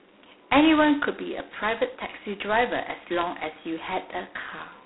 anyone could be a pirate taxi driver as long as you had a car